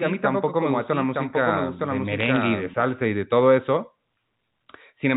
a mí tampoco como a ti, tampoco me gusta la música de merengue y de salsa y de todo eso. Sin